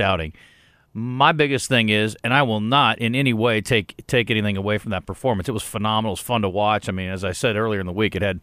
outing. My biggest thing is, and I will not in any way take take anything away from that performance. It was phenomenal. It was fun to watch. I mean, as I said earlier in the week, it had